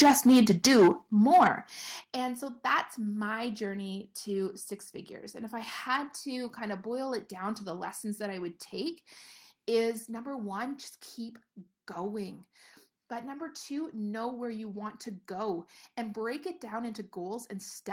just need to do more. And so that's my journey to six figures. And if I had to kind of boil it down to the lessons that I would take is number 1, just keep going but number two, know where you want to go and break it down into goals and steps